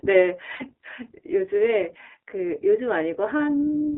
네, 요즘에 그 요즘 아니고 한